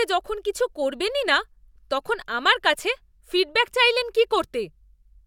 যখন কিছু করবেনই না তখন আমার কাছে ফিডব্যাক চাইলেন কী করতে?